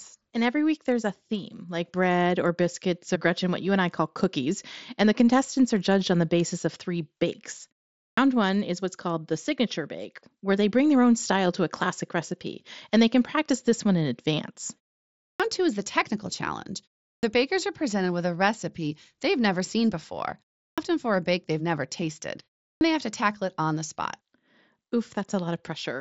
And every week there's a theme, like bread or biscuits or Gretchen, what you and I call cookies. And the contestants are judged on the basis of three bakes. Round one is what's called the signature bake, where they bring their own style to a classic recipe, and they can practice this one in advance. Round two is the technical challenge, where the bakers are presented with a recipe they've never seen before, often for a bake they've never tasted, and they have to tackle it on the spot. Oof, that's a lot of pressure.